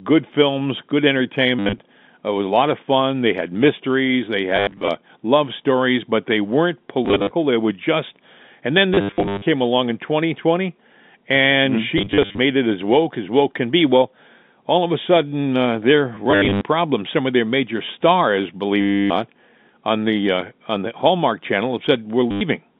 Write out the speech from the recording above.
good films, good entertainment. It was a lot of fun. They had mysteries, they had uh, love stories, but they weren't political. They were just. And then this woman came along in 2020, and mm-hmm. she just made it as woke as woke can be. Well, all of a sudden, uh, they're running into problems. Some of their major stars, believe not, on the uh, on the Hallmark Channel have said we're leaving.